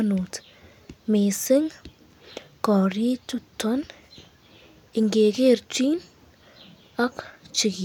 mising korik chuton , ingegerchin ak chekibo